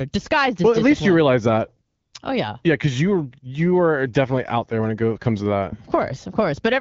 disguised as. Well, at discipline. least you realize that. Oh yeah. Yeah, because you were you are definitely out there when it go, comes to that. Of course, of course. But